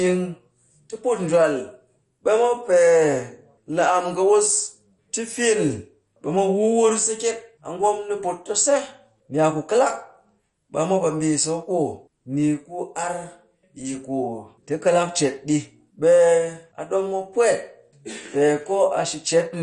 shing, ti put njal, ɓe mop pee le am kɨ wus ti fil, ɓe mop wuwur se kyek. A ngwom ni put ta se. Ni a ku kɨlak. Ɓe a mop a mbii so ku ni ku ar, yi ku ti kɨlak cet ɗi. Ɓe a ɗom mop pwet pee koo a shi cet